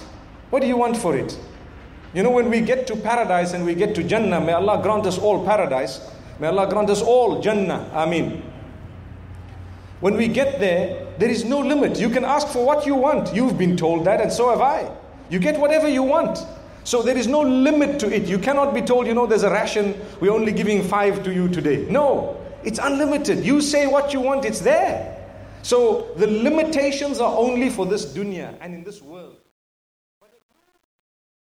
What do you want for it? You know, when we get to paradise and we get to Jannah, may Allah grant us all paradise. May Allah grant us all Jannah. Ameen. When we get there, there is no limit. You can ask for what you want. You've been told that, and so have I. You get whatever you want. So there is no limit to it. You cannot be told, you know, there's a ration, we're only giving five to you today. No, it's unlimited. You say what you want, it's there. So the limitations are only for this dunya and in this world. But a loser is a